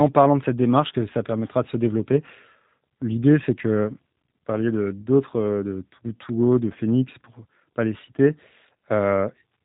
en parlant de cette démarche que ça permettra de se développer. L'idée, c'est que vous parliez d'autres, de, de Togo, de Phoenix, pour pas les citer